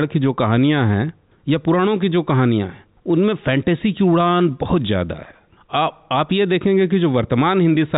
की जो कहानियाँ हैं या पुराणों की जो कहानियाँ हैं उनमें फैंटेसी की उड़ान बहुत ज़्यादा है आप आप ये देखेंगे कि जो वर्तमान हिंदी